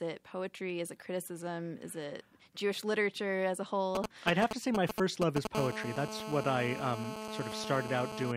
it poetry? Is it criticism? Is it Jewish literature as a whole? I'd have to say my first love is poetry. That's what I um, sort of started out doing